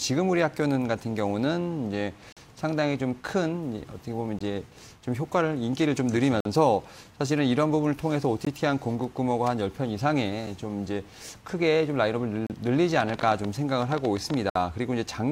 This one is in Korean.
지금 우리 학교는 같은 경우는 이제 상당히 좀큰 어떻게 보면 이제 좀 효과를 인기를 좀 늘리면서 사실은 이런 부분을 통해서 OTT 한 공급 규모가 한 열 편 이상의 좀 이제 크게 좀 라인업을 늘리지 않을까 좀 생각을 하고 있습니다. 그리고 이제 작년에